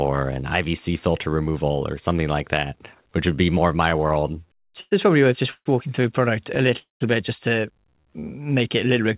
or an ivc filter removal or something like that which would be more of my world so it's probably worth just walking through product a little bit just to make it a little bit